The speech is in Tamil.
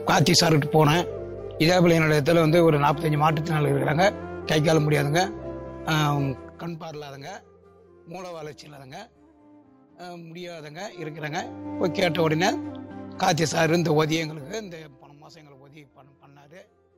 கார்த்தி சார்கிட்ட போனேன் இதே போல் என்னோடய இதில் வந்து ஒரு நாற்பத்தஞ்சு மாற்றுத்திறனாளி இருக்கிறாங்க கை கால் முடியாதுங்க கண் பார்லாதங்க மூளை வளர்ச்சி இல்லாதங்க முடியாதங்க இருக்கிறாங்க இப்போ கேட்ட உடனே காத்தி சார் இந்த உதவி எங்களுக்கு இந்த போன மாதம் எங்களுக்கு உதவி பண்ண பண்ணார்